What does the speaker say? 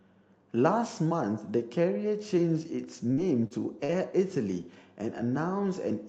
last month the Carrier changed its name to Air Italy and announced an